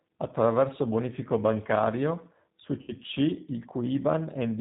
Attraverso bonifico bancario sul c/c il cui IBAN è